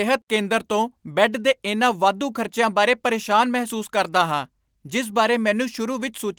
ਸਿਹਤ ਕੇਂਦਰ ਤੋਂ ਬੈੱਡ ਦੇ ਇਹਨਾਂ ਵਾਧੂ ਖ਼ਰਚਿਆਂ ਬਾਰੇ ਪਰੇਸ਼ਾਨ ਮਹਿਸੂਸ ਕਰਦਾ ਹਾਂ ਜਿਸ ਬਾਰੇ ਮੈਨੂੰ ਸ਼ੁਰੂ ਵਿੱਚ ਸੂਚਿਤ